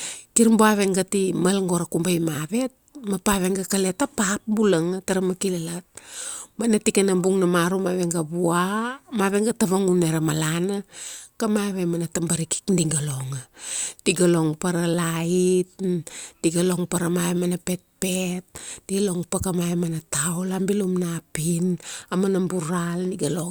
Kir bo avegati mal go ra kubai mavet, ma pave ga kale ta pap bulanga tara makilalat. Ma na tikana bung na marum avega vua, mave ga tavangun na ra malana, kamave mana tabarik di ga long ia. Di ga long pa ra light, di ga long pa ra mave mana petpet, di long pa kamave mana taul, a bilum na pin, a mana bural diga long